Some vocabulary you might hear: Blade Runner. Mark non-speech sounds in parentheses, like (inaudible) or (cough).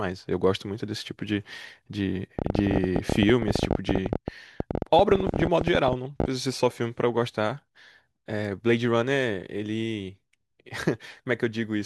demais. Eu gosto muito desse tipo de de, de filme, esse tipo de obra no- de modo geral, não precisa ser só filme pra eu gostar. É, Blade Runner, ele (laughs) Como é que eu digo